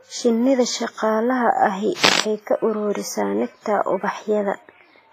Shinnida shaqaalaha ahi waxay ka ururisaa nectar ubaxyada.